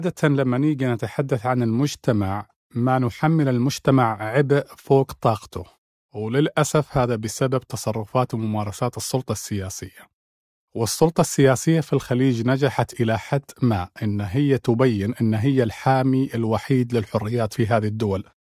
عادة لما نيجي نتحدث عن المجتمع ما نحمل المجتمع عبء فوق طاقته وللأسف هذا بسبب تصرفات وممارسات السلطة السياسية والسلطة السياسية في الخليج نجحت إلى حد ما أن هي تبين أن هي الحامي الوحيد للحريات في هذه الدول